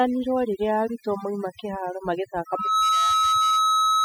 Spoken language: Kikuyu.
Kũrathanirwo rĩrĩa arutwo mauma kĩharo magĩthaka mũbira wa magũrũ